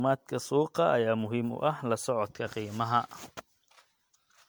macluumaadka suuqa ayaa muhiim u ah la socodka qiimaha.